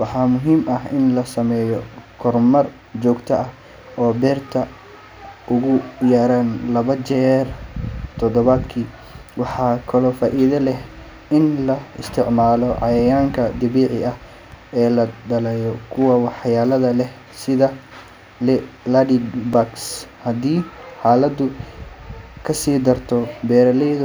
waxaa muhiim ah in la sameyo kor merto jogto ah oo beerta ugu yaran tadawaadki, waxaa kalo faidha leh in la isticmalo ee hadii xaladu kasi darto.